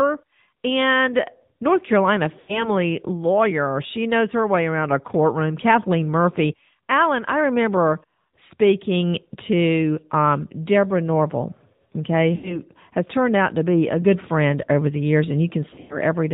and North Carolina family lawyer. She knows her way around a courtroom, Kathleen Murphy. Alan, I remember speaking to um, Deborah Norville, okay, has turned out to be a good friend over the years, and you can see her every